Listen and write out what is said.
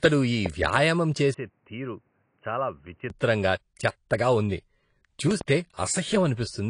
అతడు ఈ వ్యాయామం చేసే తీరు చాలా విచిత్రంగా, చెత్తగా ఉంది, చూస్తే అసహ్యం అనిపిస్తుంది.